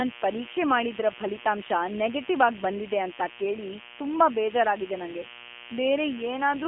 ನನ್ ಪರೀಕ್ಷೆ ಮಾಡಿದ್ದರ ಫಲಿತಾಂಶ ನೆಗೆಟಿವ್‌ ಆಗ್ ಬಂದಿದೆ ಅಂತ ಕೇಳಿ ತುಂಬಾ ಬೇಜಾರಾಗಿದೆ ನಂಗೆ. ಬೇರೆ ಏನಾದ್ರೂ